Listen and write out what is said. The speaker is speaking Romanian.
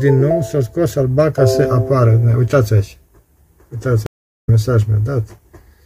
din nou, să scos, să-l bag ca să apară. Uitați aici. Uitați mesaj mi-a dat.